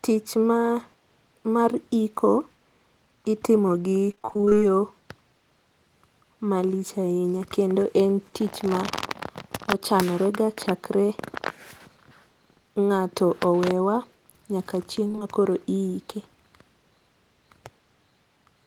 Tich mar iko itimo gi kuyo malich ahinya kendo en tich ma ochanore ga chakre ng'ato owewa nyaka chieng ma iike.